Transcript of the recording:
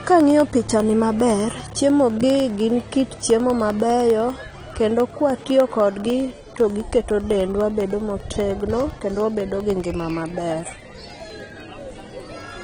Kang'iyo pichani maber, chiemogi gin kit chiemo mabeyo kendo kwatiyo kodgi, to giketo dendwa bedo motegno kendo wabedo gi ngima maber.